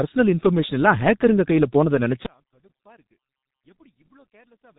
Personal information எல்லாம் ஹேக்கருங்க கையில போனத நினைச்சா கடுப்பா இருக்கு. எப்படி இவ்ளோ கேர்லெஸா